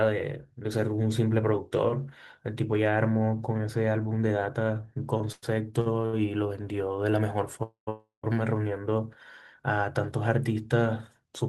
de, de ser un simple productor. El tipo ya armó con ese álbum de Data un concepto y lo vendió de la mejor forma, reuniendo a tantos artistas